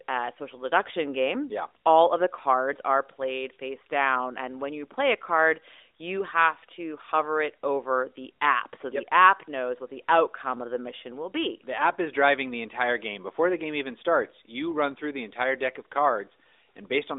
a social deduction game, yeah. all of the cards are played face down. And when you play a card, you have to hover it over the app. So yep. the app knows what the outcome of the mission will be. The app is driving the entire game. Before the game even starts, you run through the entire deck of cards. And based on